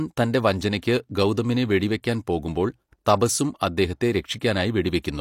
തൻ്റെ വഞ്ചനയ്ക്ക് ഗൗതമിനെ വെടിവയ്ക്കാൻ പോകുമ്പോൾ തബസ്സും അദേഹത്തെ രക്ഷിക്കാനായി വെടിവയ്ക്കുന്നു.